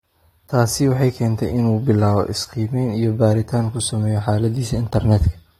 Taasi waxay keentay in uu bilaabo is-qiimayn iyo baaritaan ku sameeyo xaaladiisa internetka.